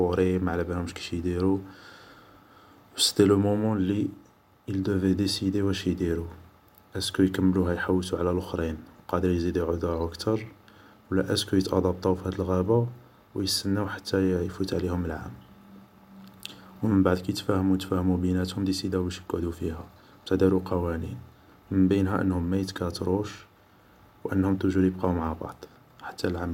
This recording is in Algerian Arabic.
فوري ماعلابالهمش كيش يديرو ، و سيتي لو مومون اللي ال دوفي ديسيدي واش يديرو، ايسكو يكملوها يحوسو على لخرين و قادر يزيدو يضيعو كتر ، و ايسكو يتادابطاو في هاد الغابة و يسناو حتى يفوت عليهم العام ، و من بعد كي تفاهموا تفاهمو بيناتهم ديسيداو يقعدو فيها بصح دارو قوانين من بينها انهم ما يتكاتروش و انهم توجور يبقاو مع بعض حتى العام